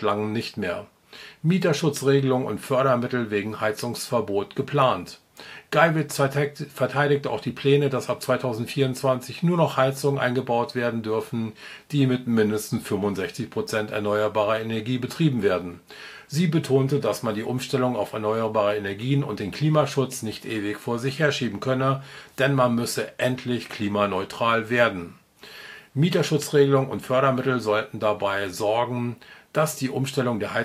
langem nicht mehr. Mieterschutzregelungen und Fördermittel wegen Heizungsverbot geplant. Geiwitz verteidigt auch die Pläne, dass ab 2024 nur noch Heizungen eingebaut werden dürfen, die mit mindestens 65% Prozent erneuerbarer Energie betrieben werden. Sie betonte, dass man die Umstellung auf erneuerbare Energien und den Klimaschutz nicht ewig vor sich herschieben könne, denn man müsse endlich klimaneutral werden. Mieterschutzregelungen und Fördermittel sollten dabei sorgen, dass die Umstellung der